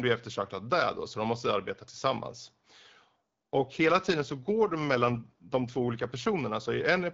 blir eftersökt av det då, så de måste arbeta tillsammans. Och hela tiden så går det mellan de två olika personerna, så i en